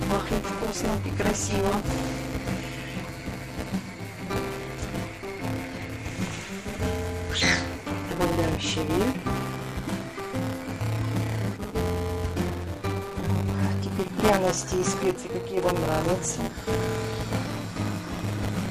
пахнет вкусно и красиво. добавляю щавель. теперь пряности и специи, какие вам нравятся.